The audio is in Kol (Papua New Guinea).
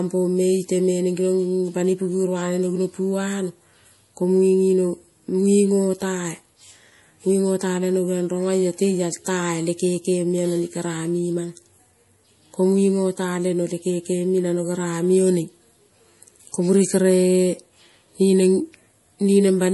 vaneng le gunopu ano ko munge ngemeo munge ngo ta-a. Munge ngo ta leno genian rong oia teial ta-a le keke mea nane kerame manga. Ko munge bgo ta leno le keke me nano gerame oneng ko mure kere ne neng, ne neng